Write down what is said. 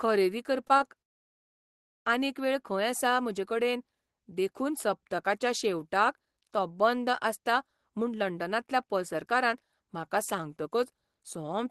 खरेदी करपाक आनीक वेळ खंय आसा म्हजेकडेन देखून सप्तकाच्या शेवटाक तो बंद आसता म्हूण लंडनांतल्या पसरकारान म्हाका सांगतकच सोमतें